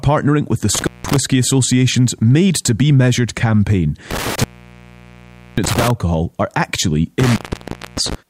partnering with the Whisky Association's Made to Be Measured campaign alcohol are actually